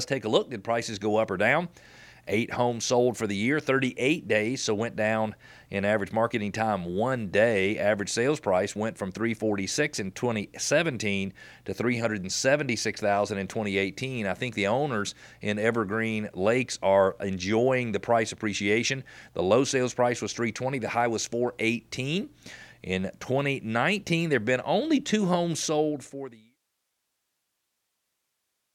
take a look. Did prices go up or down? Eight homes sold for the year, 38 days, so went down in average marketing time one day. Average sales price went from 346 in 2017 to 376,000 in 2018. I think the owners in Evergreen Lakes are enjoying the price appreciation. The low sales price was 320, the high was 418. In 2019, there have been only two homes sold for the year. There's one home currently listed in the neighborhood.